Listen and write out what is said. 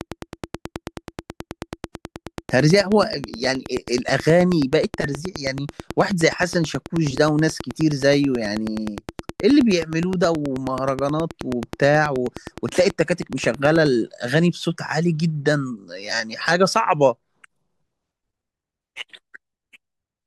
ترزيع هو يعني ال- الاغاني بقت ترزيع يعني واحد زي حسن شاكوش ده وناس كتير زيه يعني إيه اللي بيعملوه ده ومهرجانات وبتاع و... وتلاقي التكاتك مشغلة الاغاني بصوت عالي جدا يعني حاجة صعبة